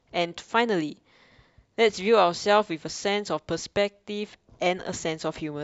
and finally let's view ourselves with a sense of perspective and a sense of humour